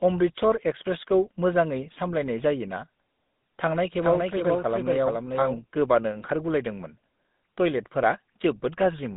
अमृतसर एक्सप्रेसखौ मोजाङै सामलायनाय जायो ना? थांनाय खेबाव ट्रेभेल खालामनायाव आं गोबानो ओंखारगुलायदोंमोन! टयलेटफोरा जोबोद गाज्रिमोन!